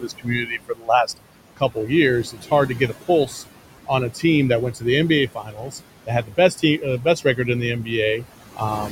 this community for the last couple years, it's hard to get a pulse on a team that went to the NBA Finals that had the best team, uh, best record in the NBA, um,